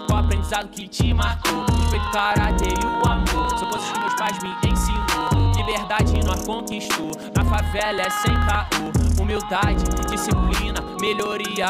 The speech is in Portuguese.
aprendizado que te marcou Respeito, karate e o amor São coisas que meus pais me ensinou Liberdade nós conquistou Na favela é sem caô Humildade, disciplina, melhoria